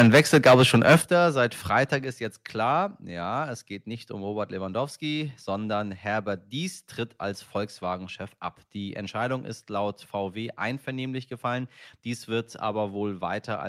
einen Wechsel gab es schon öfter. Seit Freitag ist jetzt klar, ja, es geht nicht um Robert Lewandowski, sondern Herbert Dies tritt als Volkswagen-Chef ab. Die Entscheidung ist laut VW einvernehmlich gefallen. Dies wird aber wohl weiter